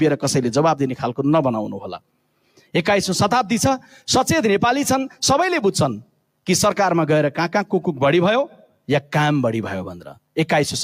उभिएर कसैले जवाब दिने खालको नबनाउनु होला एक्काइसौँ शताब्दी छ सचेत नेपाली छन् सबैले बुझ्छन् कि सरकारमा गएर कहाँ कहाँ कुकुक बढी भयो या काम बढी भयो भनेर एक्काइसौँ